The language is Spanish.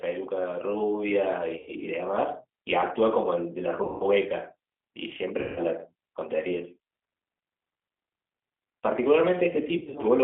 peluca rubia y, y demás, y actúa como el de la rubia hueca, y siempre habla tonterías. Particularmente este tipo que vos lo